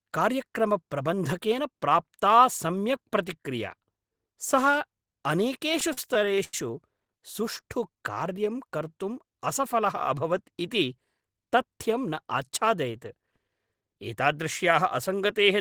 कार्यक्रमप्रबन्धकेन प्राप्ता सम्यक् प्रतिक्रिया, सः अनेकेषु स्तरेषु सुष्ठु कार्यं कर्तुं असफलः अभवत् इति तथ्यं न आच्छादयत्। एतादृश्याः असङ्गतेः